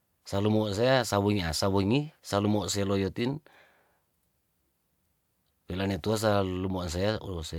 salumo sea sawengi asawengi salumo se loyot in winaletua salalumosea oduh